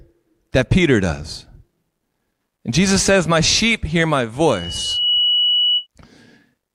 that Peter does. And Jesus says, My sheep hear my voice.